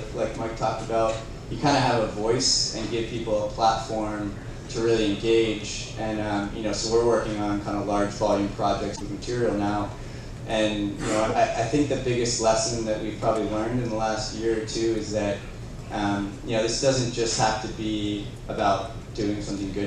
like Mike talked about, you kind of have a voice and give people a platform to really engage. And, um, you know, so we're working on kind of large volume projects move material now. And, you know, I, I think the biggest lesson that we've probably learned in the last year or two is that um, you know, this doesn't just have to be about doing something good